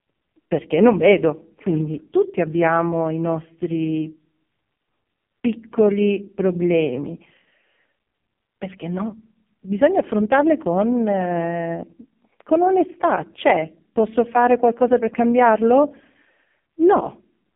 Perché non vedo. Quindi certo. tutti abbiamo i nostri piccoli problemi. Perché no? Bisogna affrontarli con... Eh, con onestà c'è. Posso fare qualcosa per cambiarlo? No,